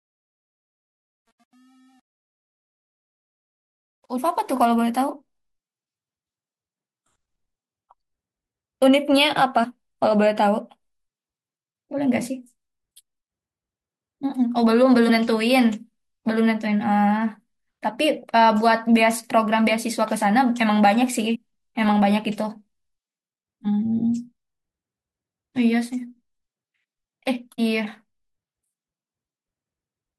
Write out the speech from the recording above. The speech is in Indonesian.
Hmm. Univ apa tuh kalau boleh tahu? Univnya apa? Kalau boleh tahu. Boleh nggak sih? Mm-mm. Oh, belum belum nentuin. Belum nentuin. Ah. Tapi eh, buat beas program beasiswa ke sana emang banyak sih. Emang banyak itu. Hmm, iya sih. Eh, iya.